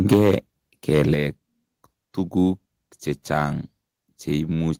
kelek tukuk chechang' cheimuche